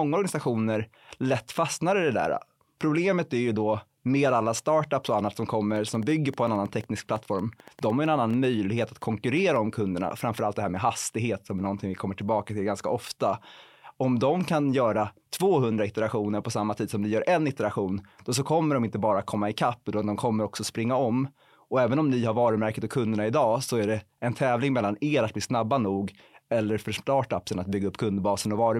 många organisationer lätt fastnar i det där. Problemet är ju då med alla startups och annat som kommer som bygger på en annan teknisk plattform, de har en annan möjlighet att konkurrera om kunderna. Framförallt det här med hastighet som är någonting vi kommer tillbaka till ganska ofta. Om de kan göra 200 iterationer på samma tid som ni gör en iteration, då så kommer de inte bara komma ikapp, utan de kommer också springa om. Och även om ni har varumärket och kunderna idag så är det en tävling mellan er att bli snabba nog eller för startupsen att bygga upp kundbasen och